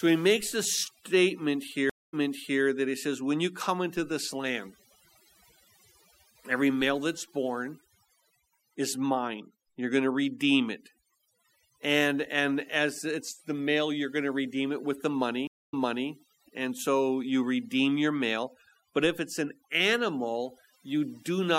he makes a statement here that he says, When you come into this land, Every male that's born is mine. You're going to redeem it. And, and as it's the male, you're going to redeem it with the money. And so you redeem your male. But if it's an animal, you do